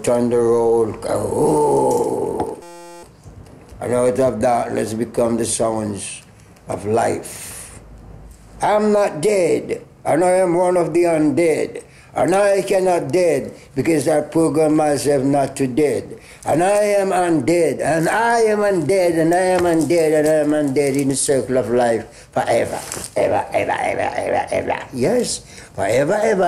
thunder roll, oh. and out of darkness become the sounds of life. I'm not dead, and I am one of the undead and I cannot dead because I program myself not to dead. And I am undead, and I am undead, and I am undead, and I am undead in the circle of life forever, ever, ever, ever, ever, ever. Yes, forever, ever,